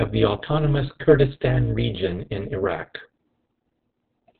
of the autonomous Kurdistan Region in Iraq.